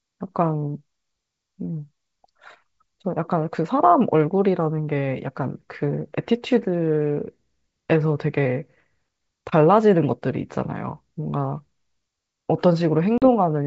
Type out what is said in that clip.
약간, 음, 저 약간 그 사람 얼굴이라는 게 약간 그 애티튜드에서 되게 달라지는 것들이 있잖아요. 뭔가 어떤 식으로 행동하느냐에